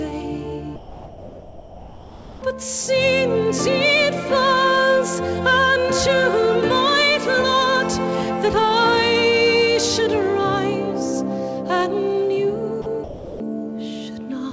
stay. But since it falls unto my lot that I should rise and you should